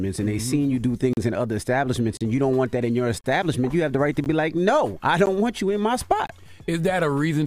and they mm -hmm. seen you do things in other establishments and you don't want that in your establishment, you have the right to be like, no, I don't want you in my spot. Is that a reason